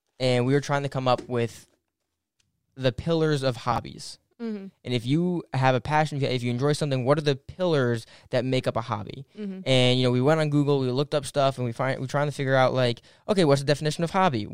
and we were trying to come up with the pillars of hobbies. Mm-hmm. And if you have a passion, if you enjoy something, what are the pillars that make up a hobby? Mm-hmm. And you know, we went on Google, we looked up stuff, and we find we're trying to figure out like, okay, what's the definition of hobby?